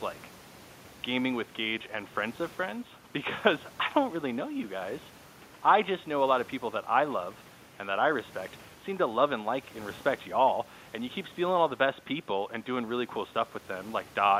like gaming with Gage and friends of friends because I don't really know you guys. I just know a lot of people that I love and that I respect seem to love and like and respect y'all. And you keep stealing all the best people and doing really cool stuff with them, like Dot